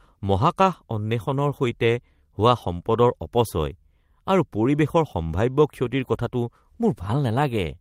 মহাকাশ অন্বেষণৰ সৈতে হোৱা সম্পদৰ অপচয় আৰু পৰিৱেশৰ সম্ভাৱ্য ক্ষতিৰ কথাটো মোৰ ভাল নালাগে।